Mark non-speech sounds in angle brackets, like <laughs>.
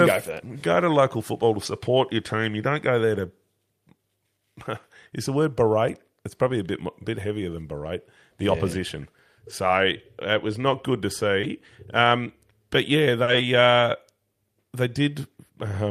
to go, for that. go to local football to support your team. You don't go there to. <laughs> is the word berate? It's probably a bit bit heavier than berate the yeah. opposition. So it was not good to see. Um, but yeah, they uh, they did um,